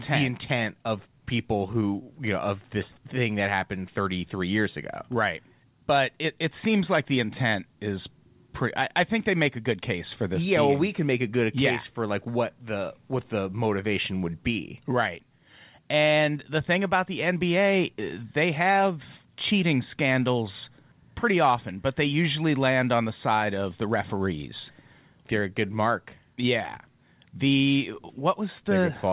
intent, the intent of people who you know of this thing that happened 33 years ago. Right. But it, it seems like the intent is pretty. I, I think they make a good case for this. Yeah, being- well, we can make a good case Yeah. for like what the what the motivation would be. Right. And the thing about the NBA, they have cheating scandals pretty often, but they usually land on the side of the referees. They're a good mark. Yeah. The what was the good fall